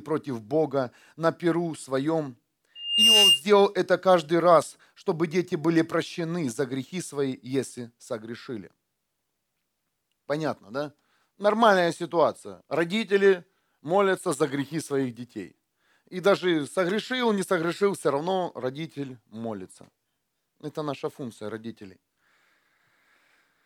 против Бога на перу своем. Иов сделал это каждый раз, чтобы дети были прощены за грехи свои, если согрешили. Понятно, да? Нормальная ситуация. Родители молятся за грехи своих детей – и даже согрешил, не согрешил, все равно родитель молится. Это наша функция родителей.